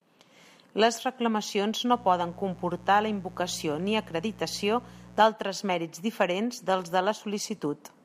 Les reclamacions no poden comportar la invocació ni acreditació d'altres mèrits diferents dels de la sol·licitud.